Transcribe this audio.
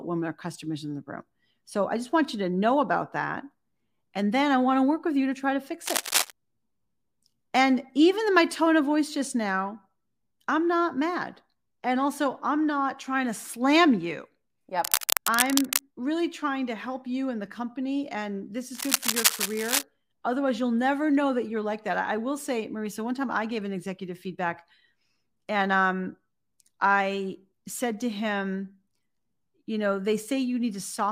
when there are customers in the room so i just want you to know about that and then i want to work with you to try to fix it and even in my tone of voice just now i'm not mad and also, I'm not trying to slam you. Yep. I'm really trying to help you and the company, and this is good for your career. Otherwise, you'll never know that you're like that. I will say, Marissa, one time I gave an executive feedback, and um, I said to him, you know, they say you need to soften.